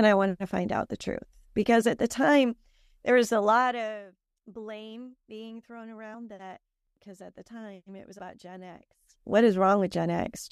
I wanted to find out the truth. Because at the time, there was a lot of blame being thrown around that because at the time it was about Gen X. What is wrong with Gen X?